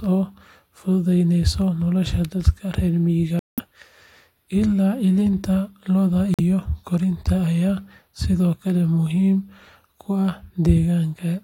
ilaa iyo inta korinta ayaa sido kale muhiim ah,